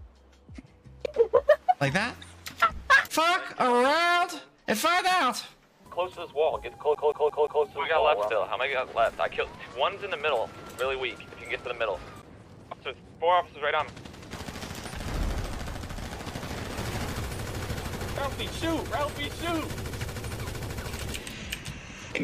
like that? Fuck around and find out. Close to this wall. Get close to we got left still. How many got left? I killed one's in the middle. Really weak. If you can get to the middle. Officers, four officers right on. Ralphie, shoot! Ralphie, shoot! I